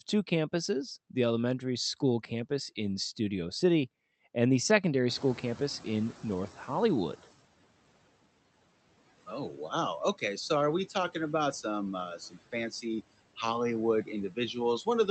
two campuses the elementary school campus in Studio City and the secondary school campus in North Hollywood. Oh wow. Okay. So are we talking about some uh, some fancy Hollywood individuals? One of